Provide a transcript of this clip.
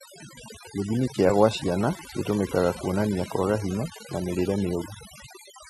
Gĩthimi kĩa gwa ciana gĩtũmĩkaga kuonania kwaga hinya na mĩrĩĩre mĩũru